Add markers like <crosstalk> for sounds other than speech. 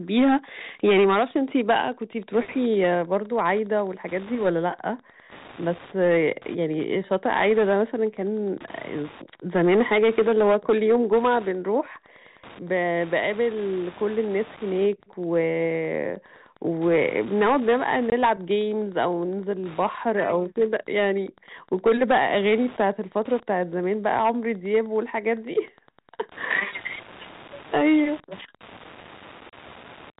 بتحبيها يعني معرفش انتي بقى كنتي بتروحي برضو عايدة والحاجات دي ولا لأ بس يعني شاطئ عايدة ده مثلا كان زمان حاجة كده اللي هو كل يوم جمعة بنروح ب- بقابل كل الناس هناك و... وبنقعد بقى نلعب جيمز او ننزل البحر او أيوة. كده يعني وكل بقى اغاني بتاعت الفترة بتاعت زمان بقى عمرو دياب والحاجات دي <laughs> ايوه